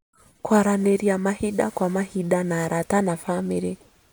Kũaranĩria mahinda kwa mahinda na arata na bamĩrĩ